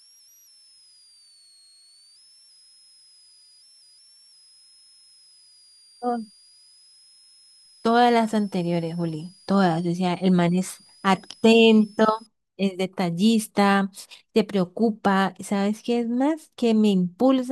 Todas las anteriores, Juli, todas. O sea, el man es atento, es detallista, se preocupa. ¿Sabes qué es más? Que me impulsa